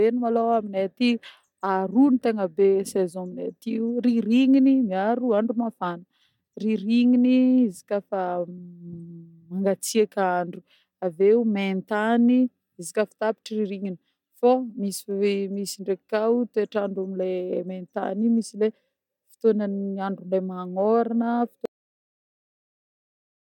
malôha amineh aty aroa ny tegna be saison amineh aty io: ririgniny miaro andro mafana, ririgniny izy koà fa mangatsieka andro avy eo main-tagny izy koà fa tapitry ririgniny fô misy misy ndreky koà toetr'andro amin'le main-tagny igny misy le fotoanan'ny andro le magnôragna, fotoanana